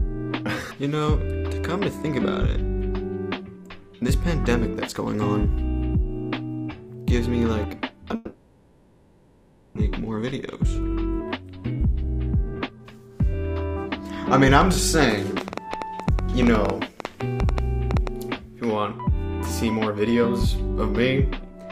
you know, to come to think about it, this pandemic that's going on gives me like make more videos. I mean, I'm just saying, you know, if you want to see more videos of me,